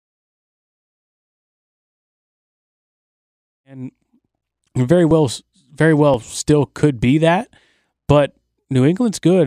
going in, what are they going to be? This is the Bills' division to lose, and very well, very well, still could be that. But New England's good,